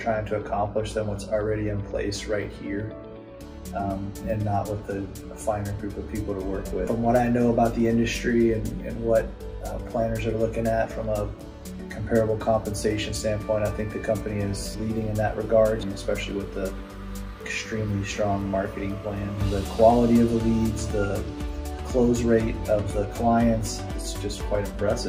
trying to accomplish than what's already in place right here um, and not with a, finer group of people to work with. From what I know about the industry and, and what uh, planners are looking at from a comparable compensation standpoint, I think the company is leading in that regard, especially with the extremely strong marketing plan. The quality of the leads, the close rate of the clients, it's just quite impressive.